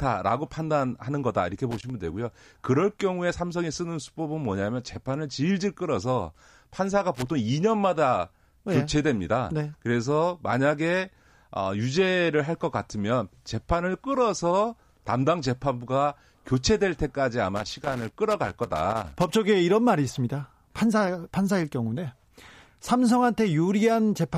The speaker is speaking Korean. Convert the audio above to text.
않다라고 판단하는 거다 이렇게 보시면 되고요. 그럴 경우에 삼성이 쓰는 수법은 뭐냐면 재판을 질질 끌어서 판사가 보통 2년마다 교체됩니다. 네. 그래서 만약에 어, 유죄를 할 것 같으면 재판을 끌어서 담당 재판부가 교체될 때까지 아마 시간을 끌어갈 거다. 법조계에 이런 말이 있습니다. 판사 판사일 경우는 삼성한테 유리한